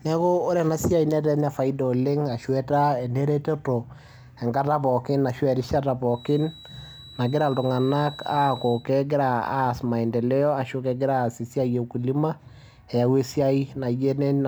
neeku ore ena siai netaa ene faida oleng' ashu etaa enereteto enkata pookin ashu erishata pookin nagira iltung'anak aaku kegira aas maendeleo ashu kegira aas esiai eukulima eyau esiai naa ijio